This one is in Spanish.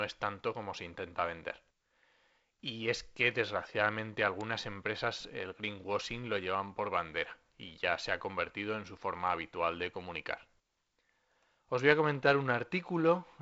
es tanto como se intenta vender. Y es que desgraciadamente algunas empresas el greenwashing lo llevan por bandera y ya se ha convertido en su forma habitual de comunicar. Os voy a comentar un artículo